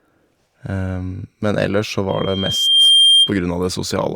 Men ellers så var det mest på grunn av det sosiale.